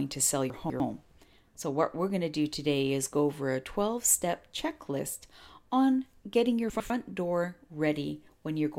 to sell your home. So, what we're going to do today is go over a 12 step checklist on getting your front door ready when you're